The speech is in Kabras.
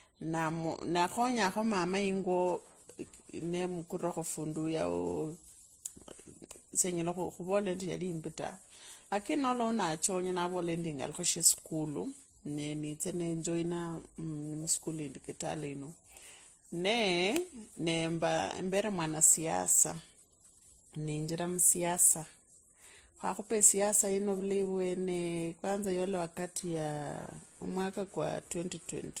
Namu nakkonyakho mama yingoo nee mukurakho fundu yawo senyela khurula yalimbi taa lakini nalolao na chonya narula endi ngalukhe she skulu nee niitsa ne joina muskulu indi kitale yino nee neemba mbere mwanasiasa kibwakhupa esiasa yino vulei vwenee kwanza yola wakati yaa omwaka kwa 2021